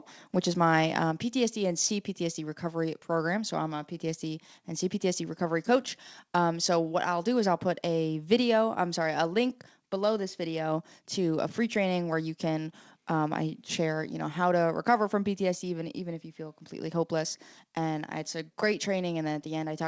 which is my um, PTSD and CPTSD recovery program. So, I'm a PTSD and CPTSD recovery coach. Um, so, what I'll do is I'll put a video, I'm sorry, a link below this video to a free training where you can um, I share you know how to recover from PTSD even even if you feel completely hopeless and it's a great training and then at the end I talk